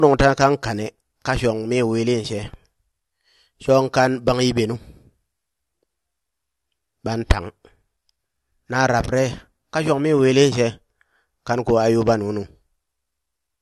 nuŋ tanghe kan kane, kashong mi williŋ she, shong kan bang yiɓe nu, ɓan tang, na rabrare ka shong mi williŋ she kan ko ayuba nunu,